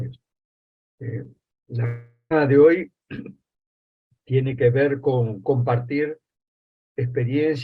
Eh, la de hoy tiene que ver con compartir experiencia